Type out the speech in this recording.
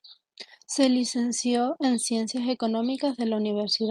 Se licenció en Ciencias Económicas en la Universidad